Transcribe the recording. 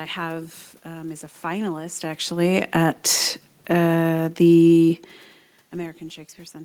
have um, is a finalist actually at uh, the American Shakespeare